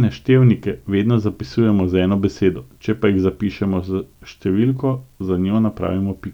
števnike vedno zapisujemo z eno besedo, če pa jih zapišemo s številko, za njo napravimo